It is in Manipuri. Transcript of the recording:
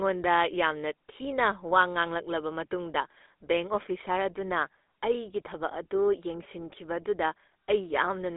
ꯑꯩꯉꯣꯟꯗ ꯌꯥꯝꯅ ꯊꯤꯅ ꯋꯥ ꯉꯥꯡꯂꯛꯂꯕ ꯃꯇꯨꯡꯗ ꯕꯦꯡꯛ ꯑꯣꯐꯤꯁꯔ ꯑꯗꯨꯅ ꯑꯩꯒꯤ ꯊꯕꯛ ꯑꯗꯨ ꯌꯦꯡꯁꯤꯟꯈꯤꯕ ꯑꯗꯨꯗ ꯑꯩ ꯌꯥꯝꯅ